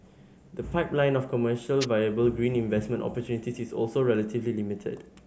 the pipeline of commercially viable green investment opportunities is also relatively limited